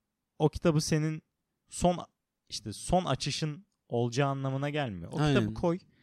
o kitabı senin son işte son açışın olacağı anlamına gelmiyor. O Aynen. kitabı koy.